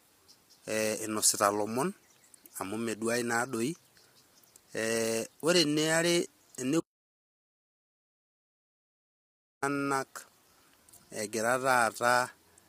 inosita lomon amu meduai naadoi, aa ore ene eniare eneuni iltung'ana egira taata